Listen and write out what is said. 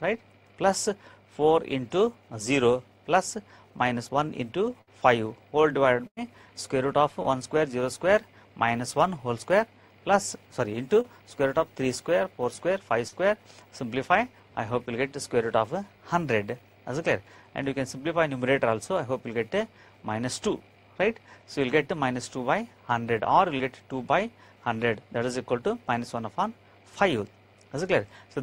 right plus 4 into 0 plus minus 1 into 5 whole divided by square root of 1 square 0 square minus 1 whole square plus sorry into square root of 3 square 4 square 5 square simplify I hope you will get the square root of 100 as clear and you can simplify numerator also I hope you will get a minus 2 right. So, you will get the minus 2 by 100 or you will get 2 by 100 that is equal to minus 1 upon 5 is it clear? So,